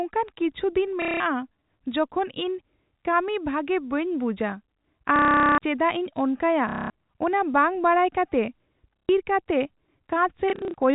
ᱱᱚᱝᱠᱟᱱ ᱠᱤᱪᱷᱩ ᱫᱤᱱ ᱢᱮᱱᱟᱜᱼᱟ ᱡᱚᱠᱷᱚᱱ ᱤᱧ ᱠᱟᱹᱢᱤ ᱵᱷᱟᱹᱜᱮ ᱵᱟᱹᱧ ᱵᱩᱡᱟ ᱟᱨ ᱪᱮᱫᱟᱜ ᱤᱧ ᱚᱱᱠᱟᱭᱟ ᱚᱱᱟ ᱵᱟᱝ ᱵᱟᱰᱟᱭ ᱠᱟᱛᱮ ᱛᱷᱤᱨ ᱠᱟᱛᱮ ᱠᱟᱸᱛ ᱥᱮᱫ ᱤᱧ ᱠᱚᱭᱚᱜ